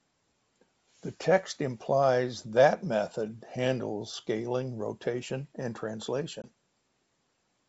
The text implies that method handles scaling, rotation, and translation.